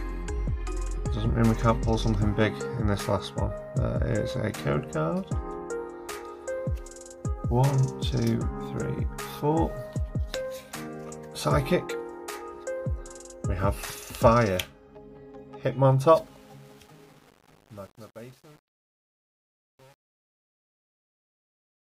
Doesn't mean we can't pull something big in this last one. There uh, is a code card. One, two, three, four. Psychic. We have Fire. Hitmontop. Magma Basin. Crawdaunt. Trapinch.